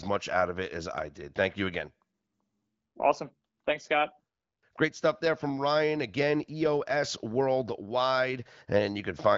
much out of it as I did. Thank you again. Awesome. Thanks, Scott. Great stuff there from Ryan. Again, EOS Worldwide. And you can find